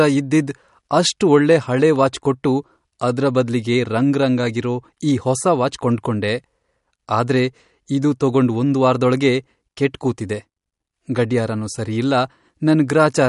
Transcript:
ಇದ್ದಿದ್ ಅಷ್ಟ್ ಒಳ್ಳೆ ಹಳೇ ವಾಚ್ ಕೊಟ್ಟು ಅದ್ರ ಬದ್ಲಿಗೆ ರಂಗ್ರಂಗಾಗಿರೋ ಈ ಹೊಸ ವಾಚ್ ಕೊಂಡ್ಕೊಂಡೆ, ಆದ್ರೆ ಇದು ತಗೊಂಡ್ ಒಂದ್ ವಾರ್ದೊಳಗೇ ಕೆಟ್ ಕೂತಿದೆ. ಗಡ್ಯಾರನೂ ಸರಿಯಿಲ್ಲ, ನನ್ ಗ್ರಾಚಾರನೂ